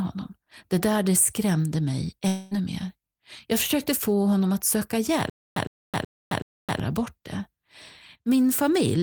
honom. Det där det skrämde mig mer. Jag försökte få honom att söka hjälp, bara bort det. Min familj,